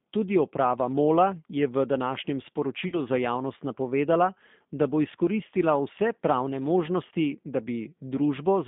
Tudi uprava Mola je v današnjem sporočilu za javnost napovedala, da bo izkoristila vse pravne možnosti, da bi družbo